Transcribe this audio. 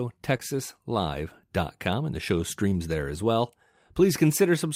radiotexaslive.com, and the show streams there as well. Please consider